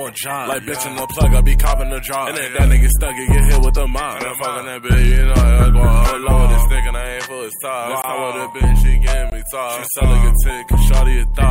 going job. Like bitch in the plug, I be copping the drop. And then that nigga stuck, and get hit with the mop. And I'm fucking that bitch, you know, I go all over this nigga and I ain't for his time. This time with that bitch, she gave me time. She selling a tick, shotty a thot.